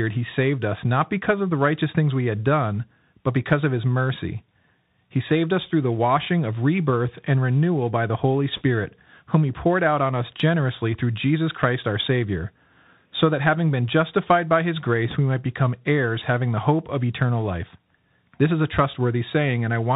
He saved us, not because of the righteous things we had done, but because of His mercy. He saved us through the washing of rebirth and renewal by the Holy Spirit, whom He poured out on us generously through Jesus Christ our Savior, so that having been justified by His grace, we might become heirs, having the hope of eternal life. This is a trustworthy saying, and I want